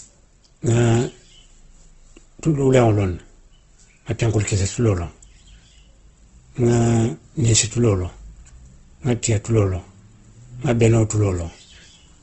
nŋa tulu wuleŋo loŋ ne, nŋa tenkesse tuloo loŋ, nŋa ninsi tuloo loŋ, nŋa tiya tuloo loŋ, nŋa benoo tuloo loŋ.